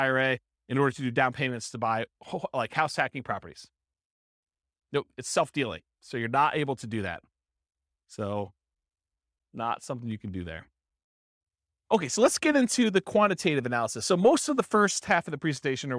IRA in order to do down payments to buy like house hacking properties. Nope, it's self dealing. So you're not able to do that. So, not something you can do there. Okay, so let's get into the quantitative analysis. So most of the first half of the presentation or